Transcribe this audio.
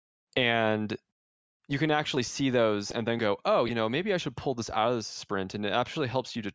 And you can actually see those and then go, oh, you know, maybe I should pull this out of this sprint. And it actually helps you